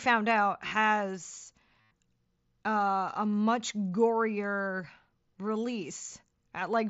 found out has uh, a much gorier release. At, like